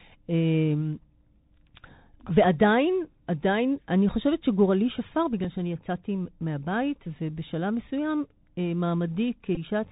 ועדיין, עדיין, אני חושבת שגורלי שפר בגלל שאני יצאתי מהבית, ובשלב מסוים אה, מעמדי כאישה